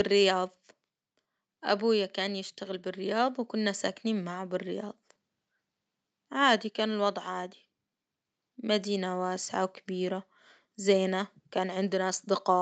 بالرياض، أبويا كان يشتغل بالرياض، وكنا ساكنين معه بالرياض، عادي كان الوضع عادي، مدينة واسعة وكبيرة زينة، كان عندنا أصدقاء،